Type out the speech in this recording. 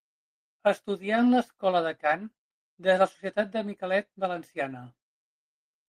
Estudià en l'Escola de Cant de la Societat del Miquelet valenciana.